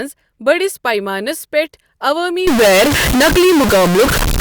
منٛز بٔڑِس پیمانَس پٮ۪ٹھ عوامی بیر نکٔلۍ مُقابلُک